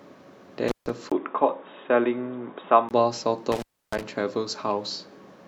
There A Food Court Selling Sambal Sotong Trevor's House